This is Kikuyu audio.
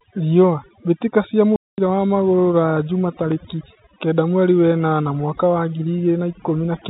(Riũa) Mbĩtĩka cĩa mũbira wa magũrũ Ruraya Jumaa tarĩki kenda mweri wenana mwaka wa ngiri igĩrĩ na ikũmi na